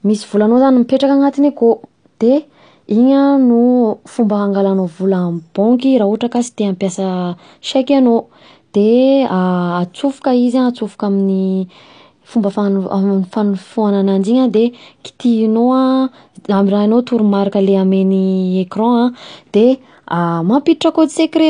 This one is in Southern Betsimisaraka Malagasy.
misy volanao zany anatiny akao, de iny an fomba hangalanao vola amin'ny banky raha ohatra ka sy te hampiasa chèque anao, de atsofoka izy an, atsofoka amin'ny fomba fanofohana ananjy iny de kitihinao an, arahinao toromarinka amen'ny ecran an de mampiditra code secret